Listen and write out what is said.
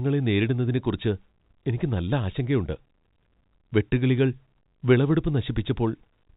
നേരിടുന്നതിനെക്കുറിച്ചു എനിക്ക് നല്ല ആശങ്കയുണ്ട്. വെട്ടുക്കിളികൾ വിളവെടുപ്പ് നശിപ്പിച്ചപ്പോൾ